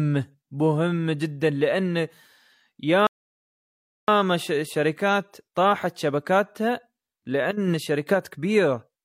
مهمه جدا لان ياما شركات طاحت شبكاتها لان شركات كبيره